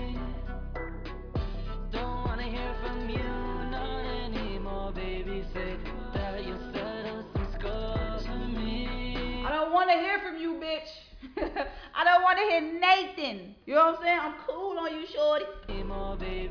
Don't wanna hear from you, not anymore, baby. Say that you settled some scores for me. I don't wanna hear from you, bitch. I don't wanna hear Nathan. You know what I'm saying? I'm cool on you, shorty. Anymore, baby.